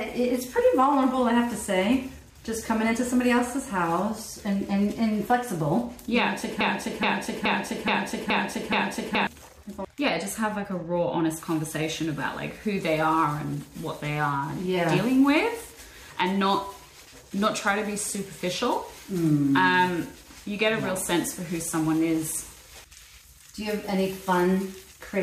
it, it's pretty vulnerable, I have to say. Just coming into somebody else's house and, and, and flexible. Yeah. to kind Yeah, just have like a raw, honest conversation about like who they are and what they are yeah. dealing with and not not try to be superficial. Mm. Um, you get a real sense for who someone is do you have any fun,